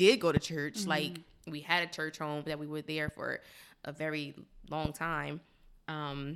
did go to church. Mm-hmm. Like we had a church home that we were there for a very long time. Um,